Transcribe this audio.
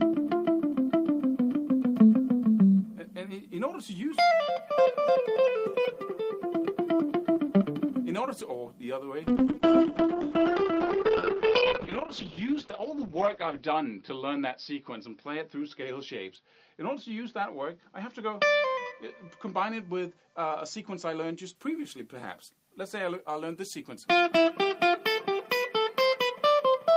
in order to use in order to or the other way in order to use the, all the work I've done to learn that sequence and play it through scale shapes in order to use that work I have to go uh, combine it with uh, a sequence I learned just previously perhaps let's say I, I learned this sequence